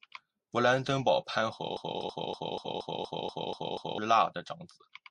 勃兰登堡藩侯日娜的长子。